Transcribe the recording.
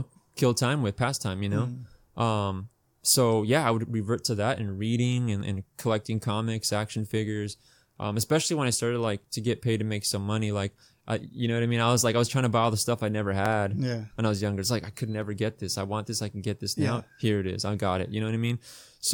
kill time with pastime, you know? Mm. Um so yeah, I would revert to that and reading and, and collecting comics, action figures. Um, especially when I started like to get paid to make some money, like I, you know what I mean? I was like, I was trying to buy all the stuff I never had. Yeah. When I was younger, it's like I could never get this. I want this. I can get this now. Yeah. Here it is. I got it. You know what I mean?